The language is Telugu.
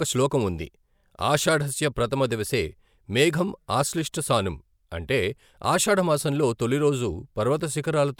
శ్లోకం ఉంది ఆషాఢస్య ప్రథమ దివసే మేఘమ్ ఆశ్లిష్ట సానుమ్ అంటే ఆషాఢ మాసంలో తొలిరోజు పర్వత శిఖరాలతో